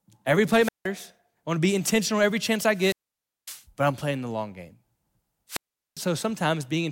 Every play matters. I want to be intentional every chance I but I'm playing the long game. so sometimes being